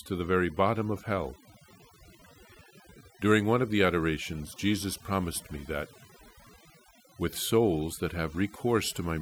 to the very bottom of hell. During one of the adorations, Jesus promised me that with souls that have recourse to my